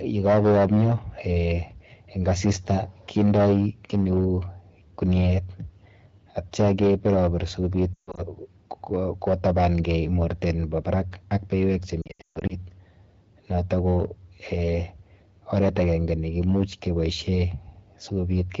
yekakoyomio eng asista kendoi kiy neu kuniet atyo kepiropir sikobit kotabankei mortet nepo barak ak beiwek chemite orit. Noto ko eh oret akenke nekimuch keboishe sikobit